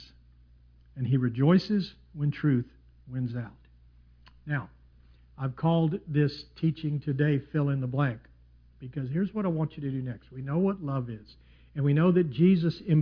and he rejoices when truth wins out. Now, I've called this teaching today fill in the blank because here's what I want you to do next. We know what love is, and we know that Jesus